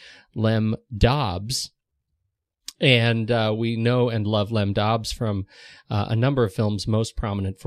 Lem Dobbs, and uh, we know and love Lem Dobbs from uh, a number of films, most prominent for